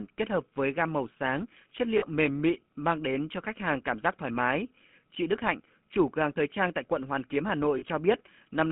kết hợp với gam màu sáng, chất liệu mềm mịn mang đến cho khách hàng cảm giác thoải mái. Chị Đức Hạnh, chủ cửa hàng thời trang tại quận Hoàn Kiếm Hà Nội cho biết, năm